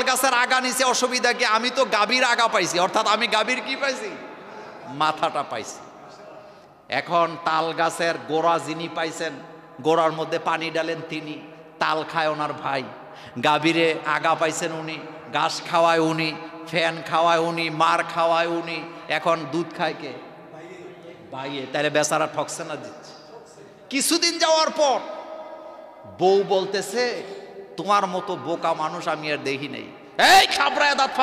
গাছের আগা নিচে অসুবিধা কি আমি তো গাভীর আগা পাইছি অর্থাৎ আমি গাভীর কি পাইছি মাথাটা পাইছি এখন তাল গাছের গোড়া যিনি পাইছেন গোড়ার মধ্যে পানি ডালেন তিনি তাল খায় ওনার ভাই গাভীরে আগা পাইছেন উনি গাছ খাওয়ায় উনি ফ্যান খাওয়ায় উনি মার খাওয়ায় উনি এখন দুধ খায় কে ভাইয়ে তাহলে বেচারা ঠকছে না দিচ্ছে কিছুদিন যাওয়ার পর বউ বলতেছে তোমার মতো বোকা মানুষ আমি আর দেখি নেই এই খাবরায় দাঁত